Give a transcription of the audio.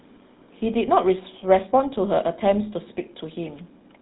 he did not respond to her attempts to speak to him